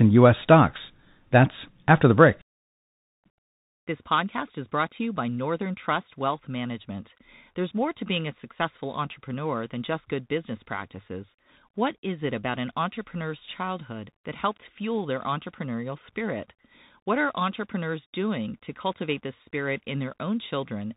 in U.S. stocks. That's after the break. This podcast is brought to you by Northern Trust Wealth Management. There's more to being a successful entrepreneur than just good business practices. What is it about an entrepreneur's childhood that helped fuel their entrepreneurial spirit? What are entrepreneurs doing to cultivate this spirit in their own children